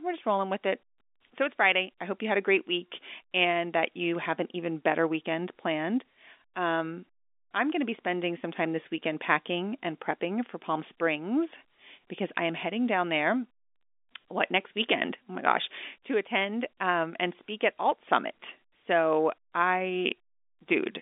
we're just rolling with it. So it's Friday. I hope you had a great week and that you have an even better weekend planned. Um, I'm going to be spending some time this weekend packing and prepping for Palm Springs because I am heading down there. What next weekend? Oh my gosh, to attend um, and speak at Alt Summit. So I, dude,